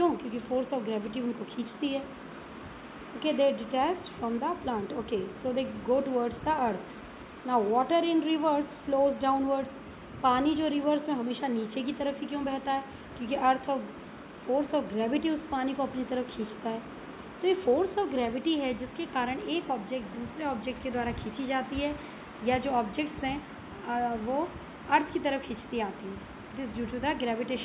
क्यों क्योंकि force of gravity उनको खींचती है okay they detached from the plant okay so they go towards the earth ना water in rivers flows downwards पानी जो रिवर्स में हमेशा नीचे की तरफ ही क्यों बहता है क्योंकि earth of force of gravity उस पानी को अपनी तरफ खींचता है तो ये फोर्स ऑफ ग्रेविटी है जिसके कारण एक ऑब्जेक्ट दूसरे ऑब्जेक्ट के द्वारा खींची जाती है या जो ऑब्जेक्ट्स हैं वो अर्थ की तरफ खींचती आती है it is due to the gravitation